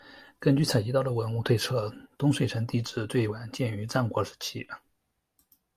根据采集到的文物推测东水地城址最晚建于战国时期。